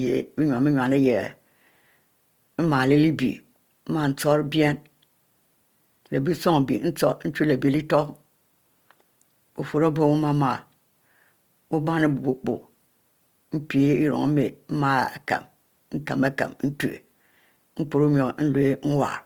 mie leh bie mie churi binne, leh bie nchong bie mchuri mchie leh iutur, bufurro biuie miele-miele wubinu ari bie upo im, chie pie irumie mie ikieum mie kimu-ikieum utun miepori mur leh nwarr,